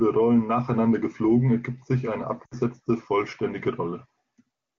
Rollen nacheinander geflogen ergibt sich eine abgesetzte vollständige Rolle.